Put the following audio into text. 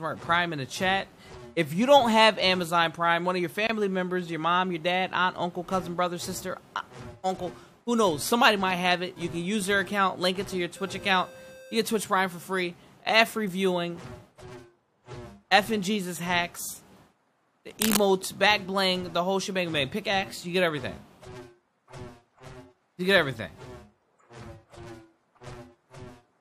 mark Prime in the chat. If you don't have Amazon Prime, one of your family members, your mom, your dad, aunt, uncle, cousin, brother, sister, uh, uncle, who knows? Somebody might have it. You can use their account, link it to your Twitch account. You get Twitch Prime for free. F reviewing. F and Jesus hacks. The emotes, back bling, the whole shebang bang. Pickaxe, you get everything. You get everything.